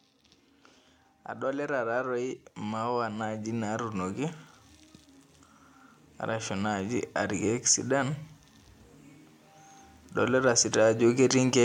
adolta nau maua natuunoki ashu irkiek sidan adolta ajo ketii irkiek